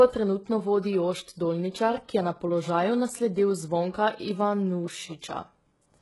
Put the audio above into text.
trenutno vodi Jošt Dolničar, ki je na položaju nasledil Zvonka Ivanušiča.